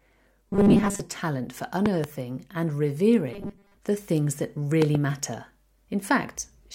Rumi has a talent for unearthing and revering the things that really matter. In fact,